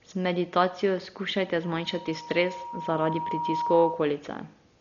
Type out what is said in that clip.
Z meditacijo skušajte zmanjšati stres zaradi pritiskov okolice.